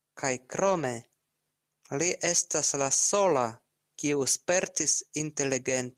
Kaj krome, li estas la sola kiu spertis inteligenton.